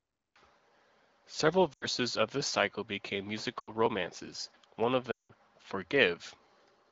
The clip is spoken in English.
Several verses of this cycle became musical romances, one of them, Forgive!